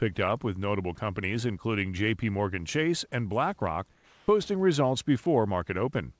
picked up with notable companies including JP Morgan Chase and BlackRock posting results before market open.